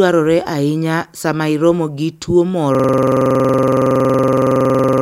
dwarore ahinya sama iromo gi tuwo moro